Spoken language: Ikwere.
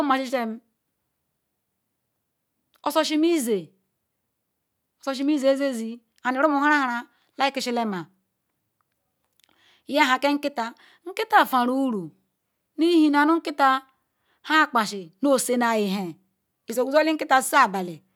nmasisham ososimeizie ososimisie ziezi and rumu-harahara nlikisima nyaha ke nkita. nkita veruru nu ihena nu nkita hakpasi nozonayi nhe isoqwesolee Nkita siabali